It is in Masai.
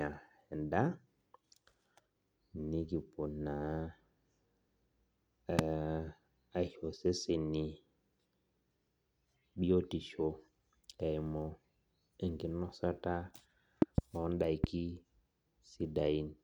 endaa nikipuo naa eh aisho iseseni biotisho eimu enkinosata ondaiki sidain.